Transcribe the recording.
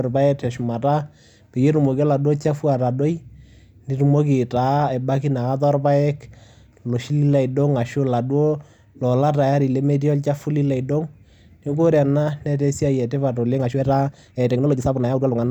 irpaek te shumata peyie etumoki oladuo chafu atadoi, nitumoki taa aibaki inakata orpaek iloshi lilo aidong' ashu iladuo loola tayari lemetii olchafu lilo aidong'. Neeku ore ena netaa esiai e tipat oleng' ashu etaa teknology sapuk nayautua iltung'anak